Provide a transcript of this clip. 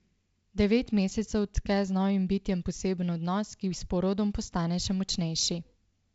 Devet mesecev tke z novim bitjem poseben odnos, ki s porodom postane še močnejši.